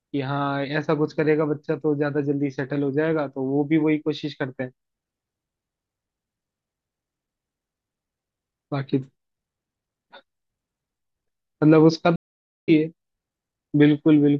कि हाँ ऐसा कुछ करेगा बच्चा तो ज्यादा जल्दी सेटल हो जाएगा तो वो भी वही कोशिश करते हैं बाकी तो- मतलब उसका है बिल्कुल बिल्कुल